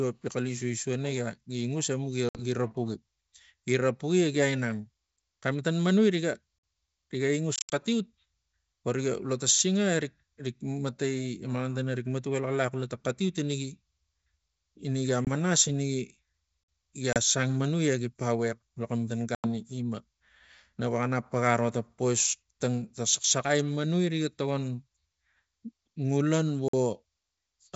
isau na gi ingus emuk gi rapugi emuk gia inang xematan manui riga riga ingus xatiut lo ta singa erik matai malantana rik matuk elaxlax xula tang xatiut inagi ingaga manas ingi gia sang manui egi paviax lo xamatan gan gima navexa nap paga aro ta pois tang sax saxai manui riga togon ngulanvo